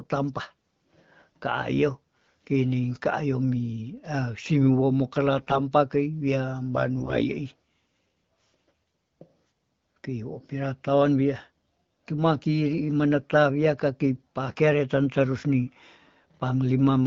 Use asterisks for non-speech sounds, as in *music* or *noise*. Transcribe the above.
tampa ka aio keining ka aio mi *hesitation* si wiwomo kelar tampa kei wiam banua yeih, kei wo pirataon wiah tuma keiri mentawia kakei pakeretan terusni panglima